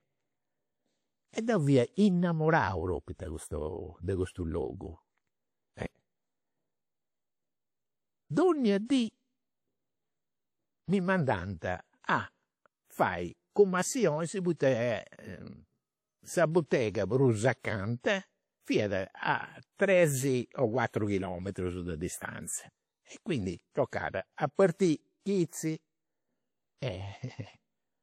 E deu fiu innamorau propriu de custu de custu logu. Donnia dì mi mandant a fai cumissionis poita sa butega prus acanta fiat a tres o cuatrus chilometrus de distanza. Quindi tocat a partiri chizi e